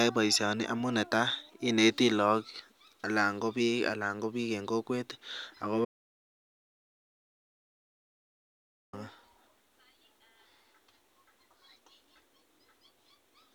keyai boishoni amun netaa ineti lokok alan ko biik en kokwet akobo